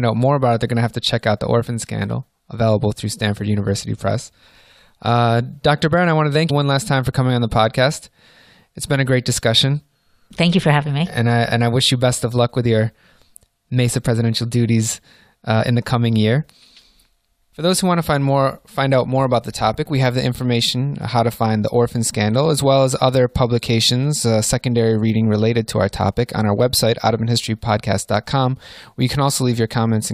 out more about it, they're gonna have to check out the Orphan Scandal, available through Stanford University Press. Uh, Dr. Baron, I want to thank one last time for coming on the podcast. It's been a great discussion. Thank you for having me. And I and I wish you best of luck with your MESA presidential duties uh, in the coming year. For those who want to find more, find out more about the topic, we have the information uh, how to find the orphan scandal, as well as other publications, uh, secondary reading related to our topic, on our website, ottomanhistorypodcast.com, where you can also leave your comments and